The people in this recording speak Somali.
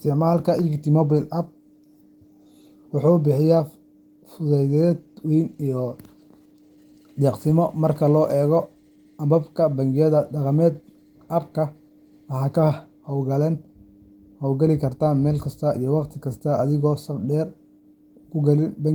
Isticmaalka Equity Mobile App wuxuu bixiya fudayd weyn iyo degdegsiimo marka loo eego hababka bangiyada dhaqameed. App-ka waxaad ka hawlgelin kartaa meel kasta iyo waqti kasta adigoon saf dheer ku gelin